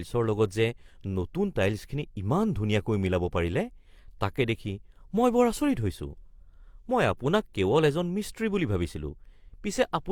টাইলছৰ লগত যে নতুন টাইলছখিনি ইমান ধুনীয়াকৈ মিলাব পাৰিলে তাকে দেখি মই বৰ আচৰিত হৈছোঁ। মই আপোনাক কেৱল এজন মিস্ত্ৰী বুলি ভাবিছিলো পিছে